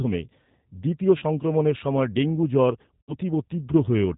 মাধ্যমে দ্বিতীয় সংক্রমণের সময় ডেঙ্গু জ্বর অতীব তীব্র হয়ে